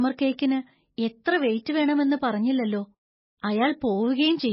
കേക്കിന് എത്ര വെയിറ്റ് വേണമെന്ന് പറഞ്ഞില്ലല്ലോ. അയാള്‍ പോവുകേം